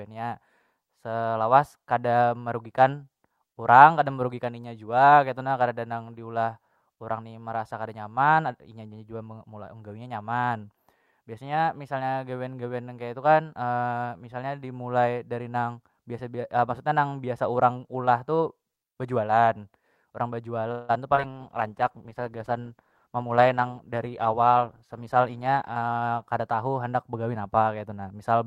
nya selawas kada merugikan urang kada merugikan inya jua ketu na kadada nang diulah urang ni merasa kada nyaman inya nya jua menggawinya nyaman biasanya misal nya gawian- gawian nang kaitu kan misalnya dimulai dari nang biasa nang maksudnya nang biasa urang ulah tu bejualan urang bejualan tu paling rancak misal gasan memulai nang dari awal semisal inya kada tahu handak begawian apa ketu nah misal